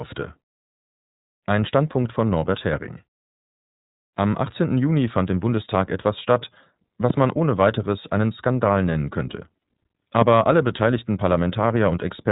durfte. Ein Standpunkt von Norbert Hering. Am 18. Juni fand im Bundestag etwas statt, was man ohne weiteres einen Skandal nennen könnte. Aber alle beteiligten Parlamentarier und Experten